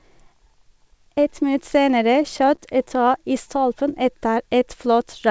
Ett minutt senere skjøt Eto'o i stolpen etter et flott